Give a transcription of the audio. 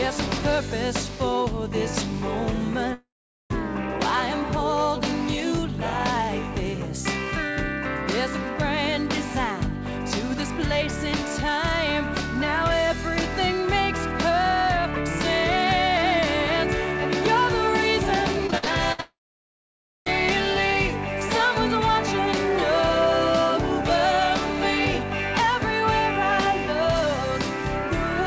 There's a purpose for this moment. Why I'm holding you like.